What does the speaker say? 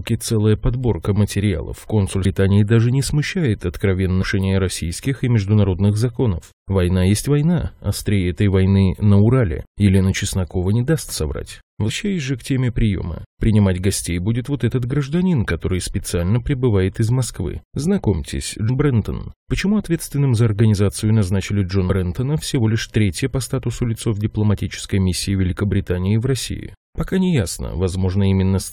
целая подборка материалов. Консульство Великобритании даже не смущает откровенное нарушение российских и международных законов. Война есть война, острее этой войны на Урале. Елена Чеснокова не даст соврать. Возвращаясь же к теме приема. Принимать гостей будет вот этот гражданин, который специально прибывает из Москвы. Знакомьтесь, Джонатан Брентон. Почему ответственным за организацию назначили Джонатана Брентона всего лишь третье по статусу лицо в дипломатической миссии Великобритании в России? Пока не ясно, возможно именно с